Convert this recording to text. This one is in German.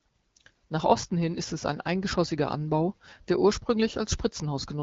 Nach Osten hin ist ein eingeschossiger Anbau, der ursprünglich als Spritzenhaus